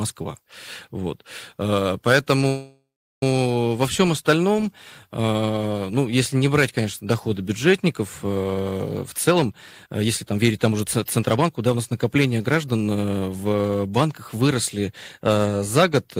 Москва. Вот. Э, поэтому во всем остальном, ну, если не брать, конечно, доходы бюджетников, в целом, если там верить там уже Центробанку, да, у нас накопление граждан в банках выросли за год